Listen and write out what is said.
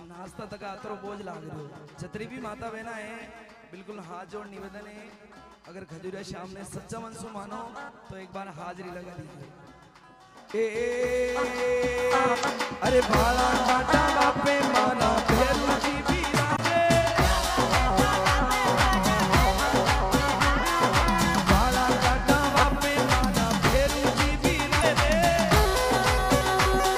नाश्ता तक आतरो बोझ लाग रहे हो छतरी भी माता बहना है बिल्कुल हाथ जोड़ निवेदन है अगर खजूरिया श्याम ने सच्चा मनसू मानो तो एक बार हाजिरी लगा दीजिए अरे भाला माता बापे माना जी